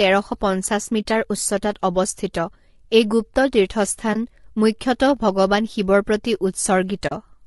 তেৰ শ পঞ্চাছ মিটাৰ উচ্চতাত অৱস্থিত এই গুপ্ত তীৰ্থস্থান মুখ্যতঃ ভগৱান শিৱৰ প্ৰতি উৎসৰ্গিত।